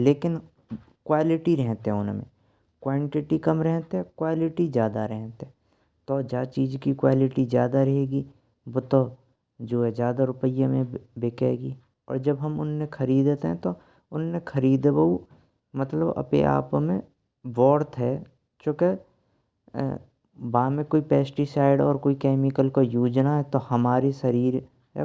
लेकिन क्वालिटी रहेंत है उनमें क्वांटिटी कम रहेंत है क्वालिटी ज़्यादा रहेंत है। तो जा चीज़ की क्वालिटी ज़्यादा रहेगी, बु तो जो है ज़्यादा रुपया में बिकेगी और जब हम उन्हे खरीदते। तो उन्हे खरीद बो मतलब अपने आप में वर्थ है, चूंकि बामे कोई पेस्टिसाइड और केमिकल का यूज़ नाये तो हमारे सरीर पे